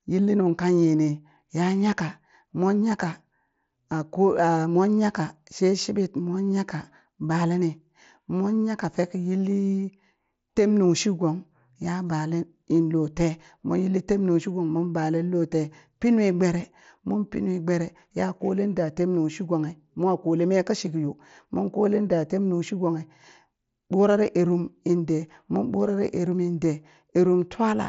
Yilli nungka yini ya nyaka mon nyaka a ko a mon nyaka she shiɓit mon nyaka baleni mon nyaka fek yilli tem nunshi gong ya bale in lo te mon yilli tem nunshi gong mon bela loo tee pi nwi gbere mon pi nwi gbere ya kole da tem nungshi gonghi mo kole me ka shikyo, mon kole da tem nungshi gonghi ɓurare erum in de mon ɓurere erummi de erem twala